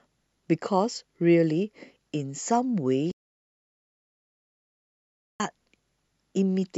because really in some ways art